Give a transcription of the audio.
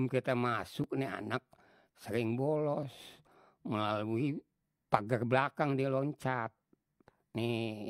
kita masuk ni anak sering bolos, melalui pager belakang die loncat, ni